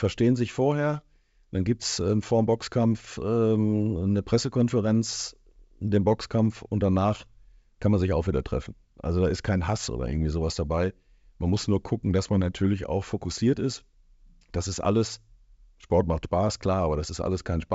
verstehen sich vorher, dann gibt es ähm, vor dem Boxkampf ähm, eine Pressekonferenz, den Boxkampf und danach kann man sich auch wieder treffen. Also da ist kein Hass oder irgendwie sowas dabei. Man muss nur gucken, dass man natürlich auch fokussiert ist. Das ist alles, Sport macht Spaß, klar, aber das ist alles kein